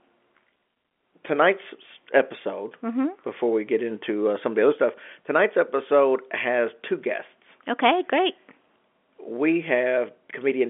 tonight's episode, mm-hmm. before we get into uh, some of the other stuff, tonight's episode has two guests. Okay, great we have comedian